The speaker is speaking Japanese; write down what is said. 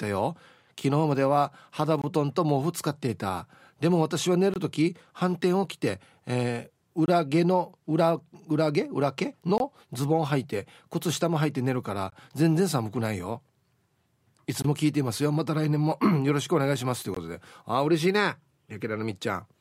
たよ。昨日までは肌布団と毛布使っていた。でも私は寝るとき、反転を着て、えー、裏毛の、裏、裏毛裏毛のズボン履いて、靴下も履いて寝るから、全然寒くないよ。いつも聞いていますよ。また来年も よろしくお願いします。ということで。ああ、嬉しいね。やけらのみっちゃん。